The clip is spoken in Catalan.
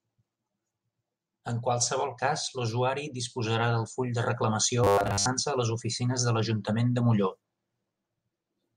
En qualsevol cas l'usuari disposarà del full de reclamació adreçant-se a les oficines de l'Ajuntament de Molló.